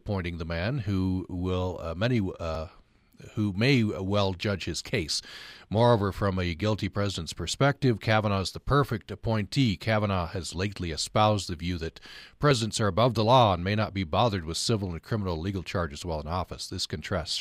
appointing the man who will, uh, many uh, who may well judge his case. Moreover, from a guilty president's perspective, Kavanaugh is the perfect appointee. Kavanaugh has lately espoused the view that presidents are above the law and may not be bothered with civil and criminal legal charges while in office. This contrasts